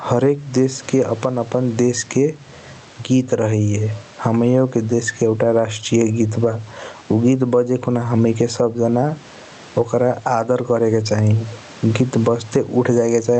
हरेक देश के अपना अपनादेश के गीत रहैया हमाइयों के देश के एउटा रासतिर्य गीत बा । उ गीत बजे खूना हमैके सब जाना ओकर आदर करएके चाही गीत बजते उठा जायके चाही